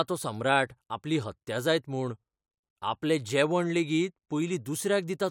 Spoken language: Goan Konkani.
तो सम्राट आपली हत्या जायत म्हूण. आपलें जेवण लेगीत पयलीं दुसऱ्याक दिता